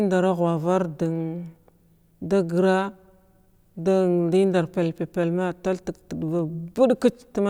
nindara ghwav ar dən da gra da indar pal-pal ma taltəg dava ba bəgkət ta